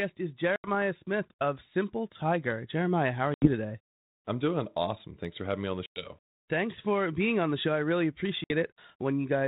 guest is Jeremiah Smith of Simple Tiger. Jeremiah, how are today? I'm doing awesome. Thanks for having me on the show. Thanks for being on the show. I really appreciate it. When you guys